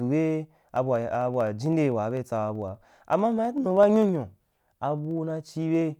dube abua abua jinde wua be tsa bua aura mai nu bamyun yu abu ma chibea